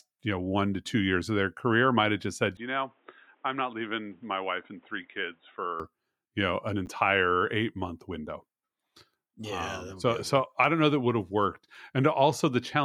you know, one to two years of their career, might have just said, you know, I'm not leaving my wife and three kids for, you know, an entire eight month window. Yeah. Um, so, so I don't know that would have worked. And also, the